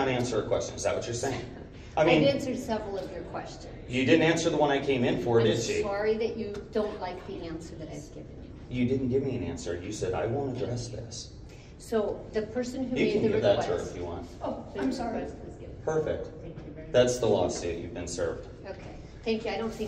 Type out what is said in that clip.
answer a question. Is that what you're saying? I mean, I've answered several of your questions. You didn't answer the one I came in for, I'm did she? Sorry that you don't like the answer that I've given you. You didn't give me an answer. You said I won't address this. So the person who you made can the give request, that to her if you want. Oh, I'm sorry. Perfect. That's the lawsuit you've been served. Okay. Thank you. I don't think